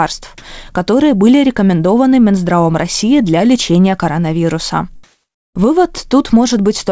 лекарств, которые были рекомендованы Минздравом России для лечения коронавируса. Вывод тут может быть